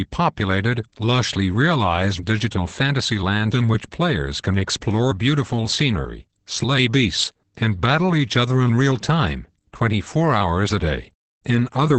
populated, lushly realized digital fantasy land in which players can explore beautiful scenery, slay beasts, and battle each other in real time. 24 hours a day. In other